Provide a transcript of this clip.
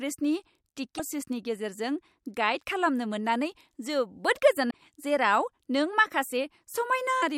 एक्सप्रेस'नि ticket प्रसेसनि गेजेरजों guide खालामनो जोबोद गोजोन्नाय जेराव नों माखासे समायना सिनारिफोर